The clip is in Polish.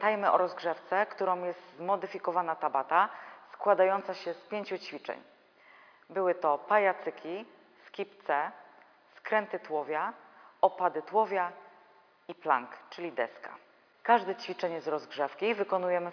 Pamiętajmy o rozgrzewce, którą jest zmodyfikowana tabata, składająca się z pięciu ćwiczeń. Były to pajacyki, skipce, skręty tłowia, opady tłowia i plank, czyli deska. Każde ćwiczenie z rozgrzewki wykonujemy